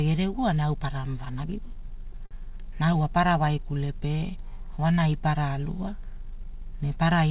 pegere ugua ne au parama vanagi wa Na au wa para waikule pe wanai para alu wa ne para alu mepara